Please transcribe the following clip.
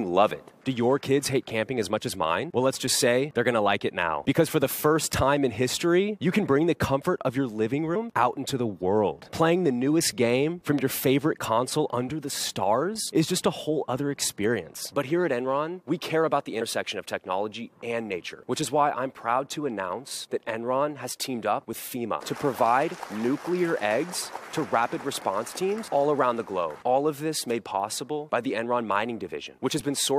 love it. Do your kids hate camping as much as mine? Well, let's just say they're gonna like it now. Because for the first time in history, you can bring the comfort of your living room out into the world. Playing the newest game from your favorite console under the stars is just a whole other experience. But here at Enron, we care about the intersection of technology and nature, which is why I'm proud to announce that Enron has teamed up with FEMA to provide nuclear eggs to rapid response teams all around the globe. All of this made possible by the Enron Mining Division, which has been sourcing